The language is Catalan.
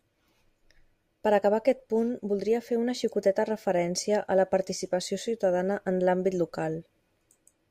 Per a acabar aquest punt, voldria fer una xicoteta referència a la participació ciutadana en l'àmbit local.